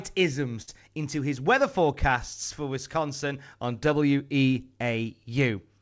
isms into his weather forecasts for Wisconsin on WEAU.